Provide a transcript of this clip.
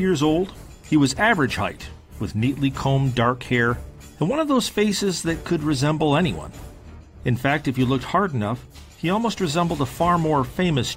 years old, he was average height, with neatly combed dark hair and one of those faces that could resemble anyone. In fact, if you looked hard enough, he almost resembled a far more famous